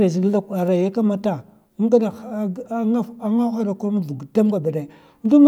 riya zhègil dok arai ya kamata ngada a nga hudakwai va gudam gaba daya. ndu